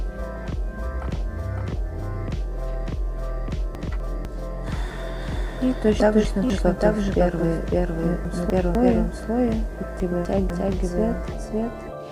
И точно так же, как и в первый, на первом слое, подтягиваем цвет.